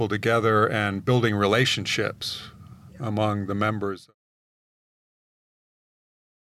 together and building relationships among the members of and because that's what discipleship is ultimately